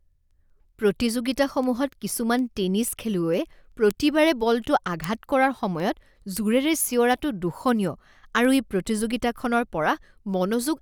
প্ৰতিযোগিতাসমূহত কিছুমান টেনিছ খেলুৱৈয়ে প্ৰতিবাৰে বলটো আঘাত কৰাৰ সময়ত জোৰেৰে চিঞৰাটো দোষণীয় আৰু ই প্ৰতিযোগিতাখনৰ পৰা মনোযোগ